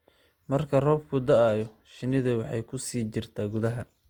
Marka roobku da'o, shinnidu waxay ku sii jirtaa gudaha.